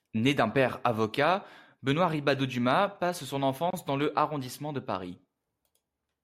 Né d'un père avocat, Benoît Ribadeau-Dumas passe son enfance dans le arrondissement de Paris.